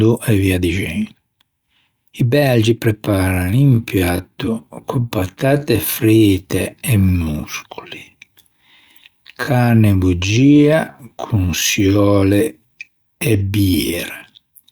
e via dixendo. I belgi preparan un piatto con patatte frite e moscoli, carne boggio con çioule e bîra,